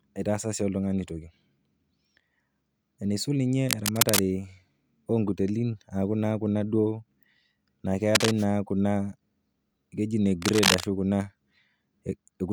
aitasa sii oltung'ani toki. Enaisul ninye eramatare o nkutelin aaku naa duo, akeatai kuna keji inegred, kuna ekuna